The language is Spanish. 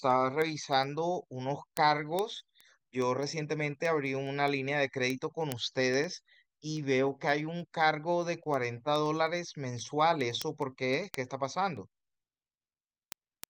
estaba revisando unos cargos. Yo recientemente abrí una línea de crédito con ustedes y veo que hay un cargo de 40 dólares mensual. ¿Eso por qué? ¿Qué está pasando?